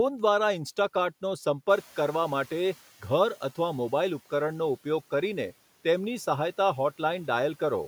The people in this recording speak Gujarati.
ફોન દ્વારા ઇન્સ્ટાકાર્ટનો સંપર્ક કરવા માટે, ઘર અથવા મોબાઇલ ઉપકરણનો ઉપયોગ કરીને તેમની સહાયતા હોટલાઇન ડાયલ કરો.